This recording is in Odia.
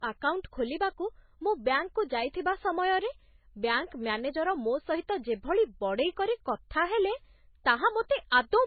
ଆକାଉଣ୍ଟ ଖୋଲିବାକୁ ମୁଁ ବ୍ୟାଙ୍କକୁ ଯାଇଥିବା ସମୟରେ, ବ୍ୟାଙ୍କ ମ୍ୟାନେଜର ମୋ ସହିତ ଯେଭଳି ବଡ଼େଇ କରି କଥା ହେଲେ, ତାହା ମୋତେ ଆଦୌ